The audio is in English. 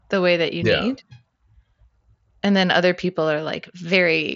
the way that you yeah. need. And then other people are like very